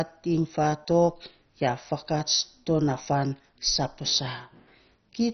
iny fatok, ya fakats to na fan saposa. Kito